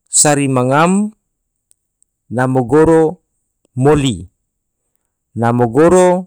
sari ma ngam namo goro moli, namo goro